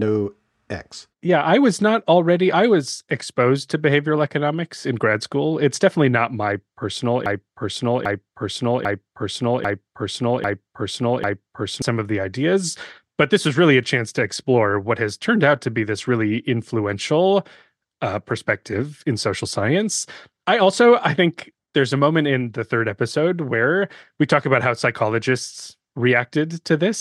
know X? Yeah, I was not already, I was exposed to behavioral economics in grad school. It's definitely not my personal some of the ideas, but this was really a chance to explore what has turned out to be this really influential uh, perspective in social science. I also I think there's a moment in the third episode where we talk about how psychologists reacted to this,